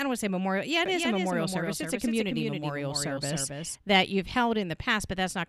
don't want to say memorial, yeah, it is a memorial service. It's a community memorial service that you've held in the past, but that's not